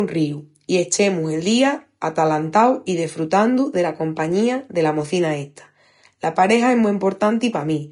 ríu, i echemus el día atalantaus i desfrutandu dela compaña dela mocina esta. La pareja es mu emportanti pa mí,